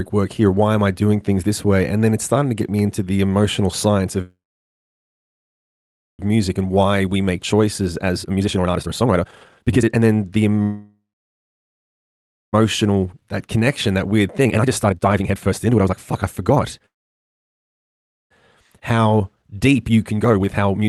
work here? Why am I doing things this way? And then it's starting to get me into the emotional science of music and why we make choices as a musician or an artist or a songwriter because it and then the emotional that connection that weird thing and i just started diving headfirst into it i was like fuck i forgot how deep you can go with how music